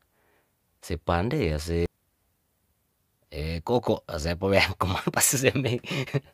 se pande ya se koko' aseakaporeang komang pasoaiambing